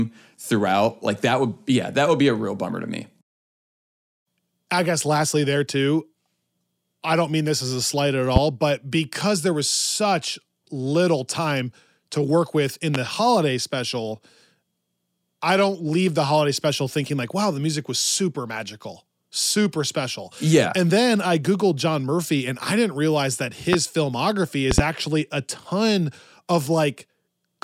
throughout like that would yeah that would be a real bummer to me i guess lastly there too I don't mean this as a slight at all, but because there was such little time to work with in the holiday special, I don't leave the holiday special thinking like, wow, the music was super magical, super special. Yeah. And then I Googled John Murphy and I didn't realize that his filmography is actually a ton of like